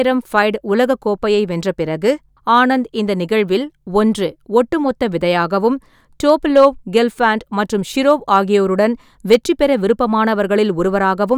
ஃபைடு உலகக் கோப்பையை வென்ற பிறகு, ஆனந்த் இந்த நிகழ்வில் ஒன்று ஒட்டுமொத்த விதையாகவும், டோபலோவ், கெல்ஃபாண்ட் மற்றும் ஷிரோவ் ஆகியோருடன் வெற்றி பெற விருப்பமானவர்களில் ஒருவராகவும்